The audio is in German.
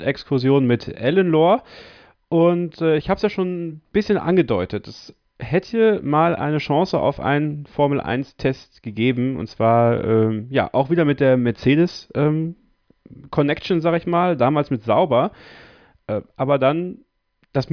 Exkursion mit Ellen Lore. Und äh, ich habe es ja schon ein bisschen angedeutet. Es hätte mal eine Chance auf einen Formel 1-Test gegeben. Und zwar, ähm, ja, auch wieder mit der Mercedes ähm, Connection, sag ich mal, damals mit Sauber. Äh, aber dann das